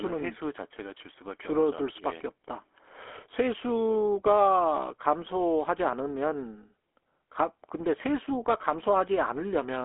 세수 자체가 줄 수밖에 줄어들 없죠. 수밖에 예. 없다. 세수가 감소하지 않으면 근데 세수가 감소하지 않으려면은